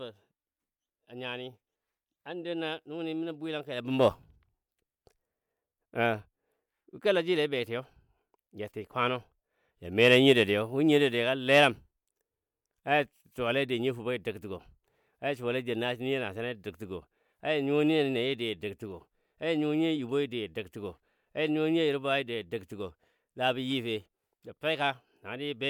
an dɔ naa nuni minən bilənkeli a bumbo. bə kalajile betiyo ja tɨɨ kwannɔ ja mela nyiyo dadiyagɔ wu nya dadiya gɔ a lelam a ja ja suwa lei ja dou nyiyo fube gɔ ja dəgtəgo yaja suwa lei ja ɗɔ na nyiyo nasana gɔ ja dəgtəgɔ, an ja nyuwa nyiyo lboi dɔ ja dəgtəgɔ yaja nyuwa nyiyo yarba wai dɔ ja dəgtəgɔ labə yife jə feka nani ja be